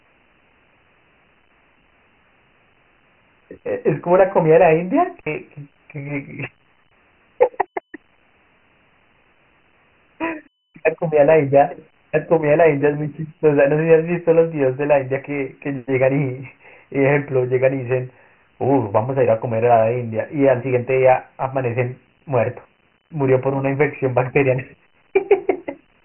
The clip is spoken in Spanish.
E- Es como la comida de la India, que, que- que- que- que la comida de la India, la comida de la India es muy chistosa. No sé si has visto los videos de la India que, que llegan y, y, ejemplo, llegan y dicen, uy, vamos a ir a comer a la India, y al siguiente día amanecen muerto murió por una infección bacteriana.